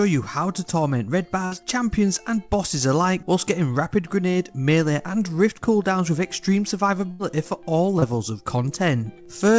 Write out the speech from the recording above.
you how to torment red bars, champions and bosses alike whilst getting rapid grenade, melee and rift cooldowns with extreme survivability for all levels of content. First,